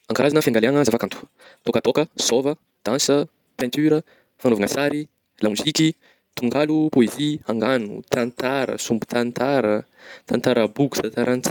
An karazagna fiangaliagna zava-kanto tôkatôka, sôva, dance, peinture ah, fanagnaovagna sary, lamoziky, tonokalo, poesie, angano, tantara, sombintantara, tantara boky, tantara